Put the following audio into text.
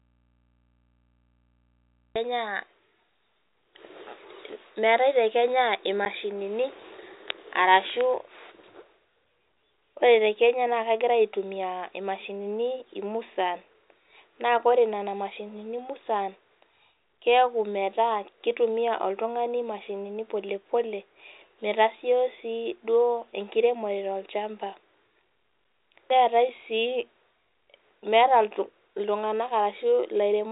sii Kenya, meate te Kenya imashinini arashu ore te Kenya naa kegirai aitumiya imashinini umusan, naa kore nena imashinini imusan keaku metaa keitumiya oltungani imashinini pole pole metasioi sii duo enkiremore olchamba. Neatae sii, meata oltungana olchamba oshi ilairemok